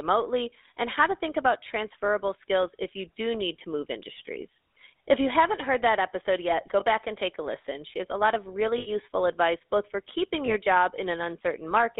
remotely, and how to think about transferable skills if you do need to move industries. If you haven't heard that episode yet, go back and take a listen. She has a lot of really useful advice both for keeping your job in an uncertain market